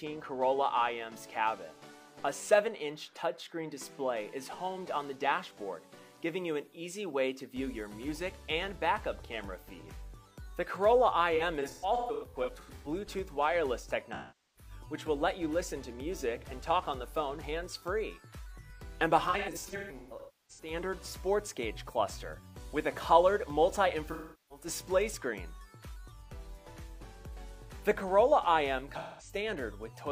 Corolla IM's cabin. A 7-inch touchscreen display is homed on the dashboard giving you an easy way to view your music and backup camera feed. The Corolla IM is also equipped with Bluetooth wireless technology, which will let you listen to music and talk on the phone hands-free. And behind the steering wheel is a standard sports gauge cluster with a colored multi-informational display screen the Corolla IM comes standard with